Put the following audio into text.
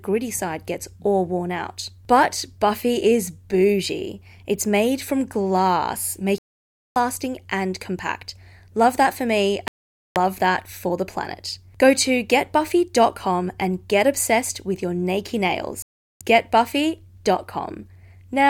gritty side gets all worn out. But Buffy is bougie. It's made from glass, making lasting and compact. Love that for me love that for the planet. Go to getbuffy.com and get obsessed with your naked nails. Getbuffy.com.